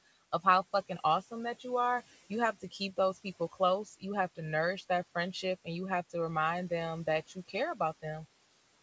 of how fucking awesome that you are, you have to keep those people close. You have to nourish that friendship and you have to remind them that you care about them